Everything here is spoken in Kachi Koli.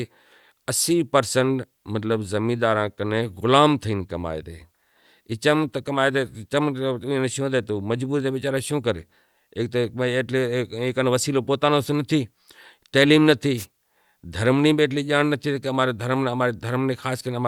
تقریبن اسی پرسنٹ زمیندارں کنیں غلام تھئی کمائے تی۔ چم کہ مجبور سیں وچارا شوں کریں ہیک تو وساراں کن وسیلو نتھی تعلیم نتھی دھرم نی بھی ایتلی جانڑ نتھی مطلب